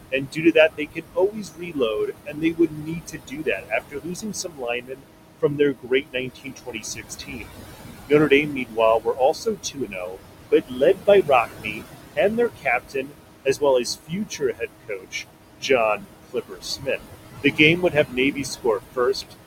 And due to that, they could always reload, and they would need to do that after losing some linemen from their great 1926 team. Notre Dame, meanwhile, were also 2 0, but led by Rockne and their captain, as well as future head coach, John Clipper Smith. The game would have Navy score first,